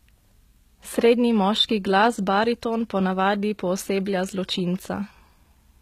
Srednji moški glas, bariton, po navadi pooseblja zločinca.